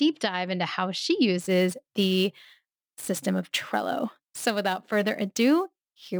deep dive into how she uses the system of Trello. So without further ado, here